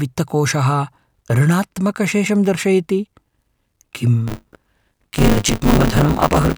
वित्तकोशः ऋणात्मकशेषं दर्शयति? किं केनचित् मम धनम् अपहृतं